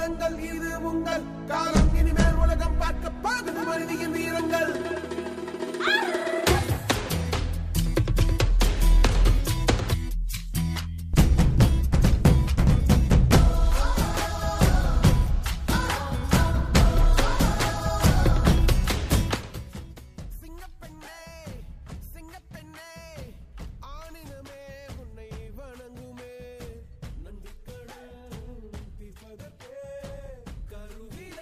கோலங்கள் இது உங்கள் காலம் இனிமேல் உலகம் பார்க்க பார்க்க மனிதியின் வீரங்கள் சிங்கப்பெண் For the day.